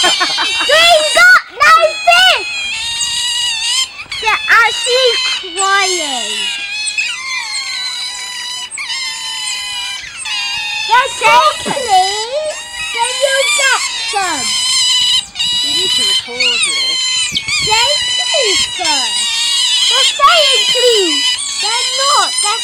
got no fish! They're actually crying. They're shaking. Please, then you'll get some. need to record this. Say please first. They're saying please. They're not. They're